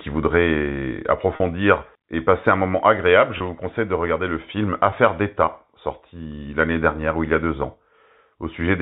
qui voudraient approfondir et passer un moment agréable, je vous conseille de regarder le film Affaire d'État, sorti l'année dernière ou il y a deux ans, au sujet